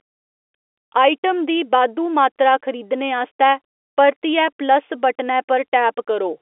Item दी बाद्धू मात्तरा खरीदने आस्तै परतियै प्लस बटनै पर टैप करो।